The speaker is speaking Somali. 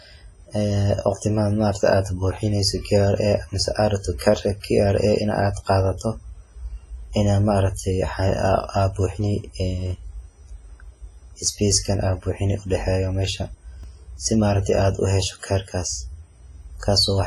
ee waqtimahan ma aragte ad buxineyso KRA mise aa rabto karka KRA inad qadato inad ma aragte isbeskan ad buxini udhaxeeyo meshan si ma aragte ad uhesho karkaas, kaaso wax